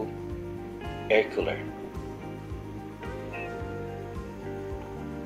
air cooler.